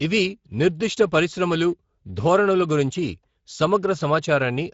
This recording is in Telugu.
ఇవి నిర్దిష్ట పరిశ్రమలు, ధోరణుల గురించి సమగ్ర సమాచారాన్ని